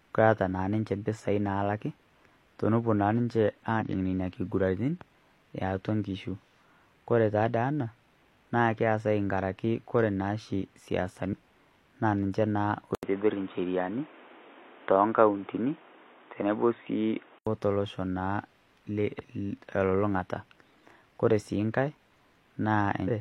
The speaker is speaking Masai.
keata naa niche mpisai naalaki tonopuo naa ninche aajing' nenia kiguratin e atua nkishu. Kore taa dei ana naa keasai nkaraki kore naachi isiasani naa ninche naa oitibirr ncheriani too nkauntini tenebo sii o to losho naa te lulung'ata. Kore sii nkae naa